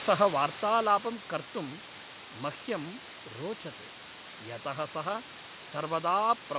सह वार्तालापं कर्तुं मह्यं रोचते, यतः सः सर्वदा